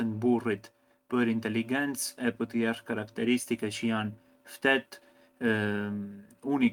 burrit për inteligencë e për tjerë karakteristike çë janë ftetë unike